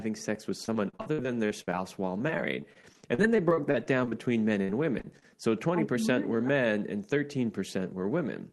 having sex with someone other than their spouse while married. And then they broke that down between men and women. So 20% were men and 13% were women.